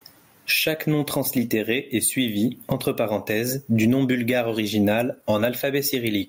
Chaque nom translittéré est suivi, entre parenthèses, du nom bulgare original en alphabet cyrillique.